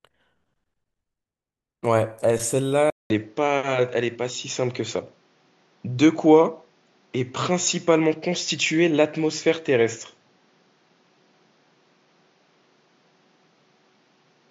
Ouais, euh, celle-là, elle est pas, elle est pas si simple que ça. De quoi est principalement constituée l'atmosphère terrestre?